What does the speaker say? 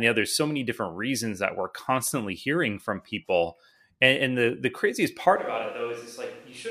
the other. So many different reasons that we're constantly hearing from people. And, and the the craziest part about it though is it's like you shouldn't